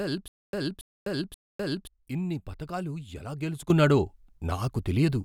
ఇన్ని పతకాలు ఎలా గెలుచుకున్నాడో నాకు తెలియదు!